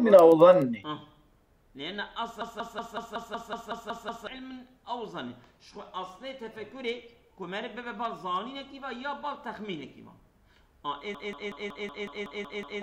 أو ظن أه. لأن أصل علم أو ظن شو أصل تفكري كمان بالظانين كيفا يا بالتخمين كيفا إذ